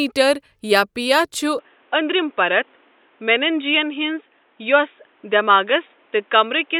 metre ،یا pia چھ أندرِم پَرت مینَنجیَن ہٕنٛز یۄص دؠماغس تہٕ کَمرٕکِس